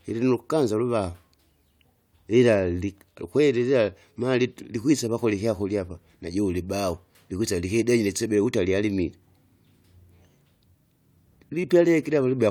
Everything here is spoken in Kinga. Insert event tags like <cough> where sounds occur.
ilinulukanza luva, <noise> lila lik- ukweli lila malit likwisa pakurya ikyakurya apa, najule ulibau, likwisa likidenyue isebele wita lyalimile. Lipya likila ulibea